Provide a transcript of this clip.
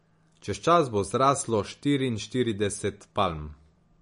Čez čas bo zraslo štiriinštirideset palm.